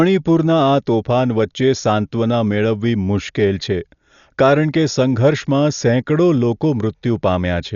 મણિપુરના આ તોફાન વચ્ચે સાંત્વના મેળવવી મુશ્કેલ છે કારણ કે સંઘર્ષમાં સેંકડો લોકો મૃત્યુ પામ્યાં છે.